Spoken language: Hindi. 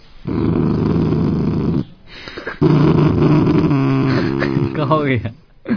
वो कहा हो गया